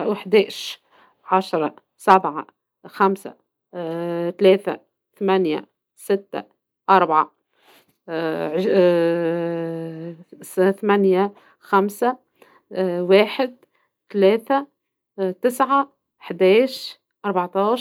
أحد عشر ،عشرة سبعة ، خمسة ثلاثة ، ثمانية ستة ، أربعة ثمانية خمسة ، واحد ثلاثة ، تسعة أحد عشرأربعة